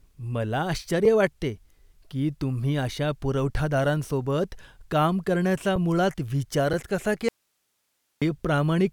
मला आश्चर्य वाटते की तुम्ही अशा पुरवठादारांसोबत काम करण्याचा मुळात विचारच कसा केला, जे प्रामाणिक